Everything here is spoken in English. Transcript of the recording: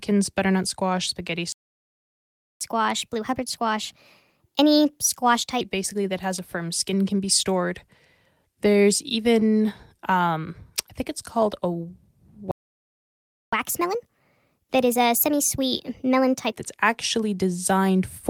pumpkins, butternut squash, spaghetti squash, blue Hubbard squash. Any squash type basically that has a firm skin can be stored. There's even, um, I think it's called a wax melon that is a semi sweet melon type that's actually designed for